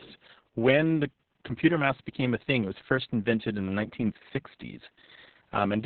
When the computer mouse became a thing, it was first invented in the 1960s um, and